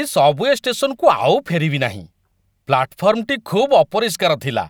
Subway ଷ୍ଟେସନକୁ ଆଉ ଫେରିବି ନାହିଁ। ପ୍ଲାଟଫର୍ମଟି ଖୁବ୍ ଅପରିଷ୍କାର ଥିଲା